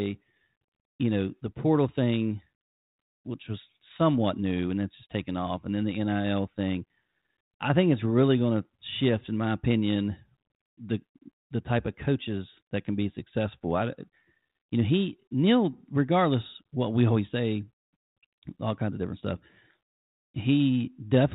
You know, the portal thing, which was somewhat new, and it's just taken off, and then the NIL thing. I think it's really going to shift, in my opinion, the the type of coaches that can be successful. I, you know, he Neal, regardless what we always say, all kinds of different stuff, he definitely